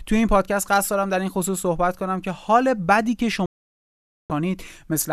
توی این پادکست قصد دارم در این خصوص صحبت کنم که حال بدی که شما میکنید مثل